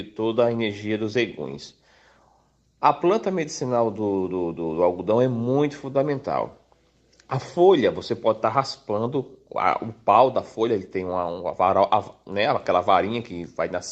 toda a energia dos eguns A planta medicinal do, do, do, do algodão é muito fundamental. A folha, você pode estar tá raspando a, o pau da folha, ele tem uma, uma varal, a, né, aquela varinha que vai nascer,